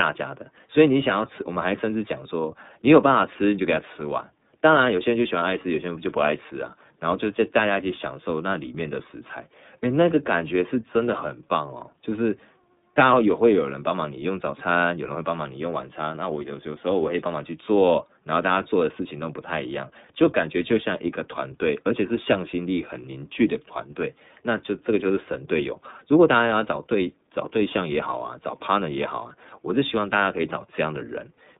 家的，所以你想要吃，我们还甚至讲说，你有办法吃，你就给他吃完。当然，有些人就喜欢爱吃，有些人就不爱吃啊，然后就在大家一起享受那里面的食材，诶，那个感觉是真的很棒哦，就是。大家有会有人帮忙你用早餐，有人会帮忙你用晚餐。那我有有时候我会帮忙去做，然后大家做的事情都不太一样，就感觉就像一个团队，而且是向心力很凝聚的团队。那就这个就是神队友。如果大家要找对找对象也好啊，找 partner 也好啊，我是希望大家可以找这样的人。